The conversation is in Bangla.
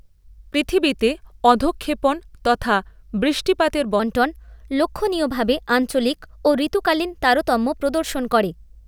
পৃথিবীতে অধঃক্ষেপন তথা বৃষ্টিপাতের বন্টন লক্ষনীয়ভাবে আঞ্চলিক ও ঋতুকালীন তারতম্য প্রদর্শন করে।